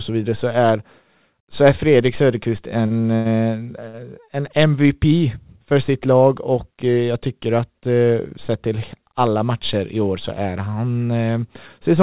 så vidare så är, så är Fredrik Söderqvist en, eh, en MVP för sitt lag och eh, jag tycker att sett till alla matcher i år så är han eh,